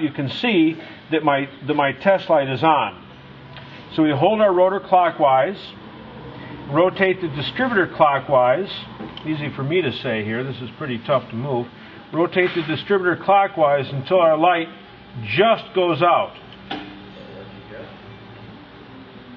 you can see that my, that my test light is on. So we hold our rotor clockwise, rotate the distributor clockwise, easy for me to say here, this is pretty tough to move, rotate the distributor clockwise until our light just goes out.